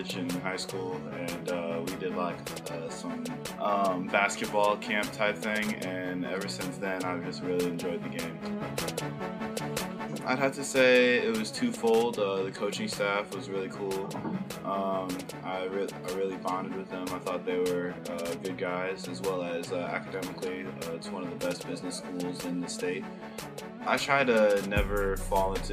and high school, and uh, we did like uh, some um, basketball camp type thing. And ever since then, I've just really enjoyed the game. I'd have to say it was twofold. Uh, the coaching staff was really cool. Um, I, re I, really bonded with them. I thought they were uh, good guys, as well as uh, academically, uh, it's one of the best business schools in the state. I try to never fall into